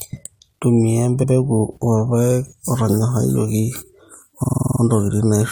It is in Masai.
ntumia imbekun oo ilpaek otonyorayioki oo ntokiin naishoroo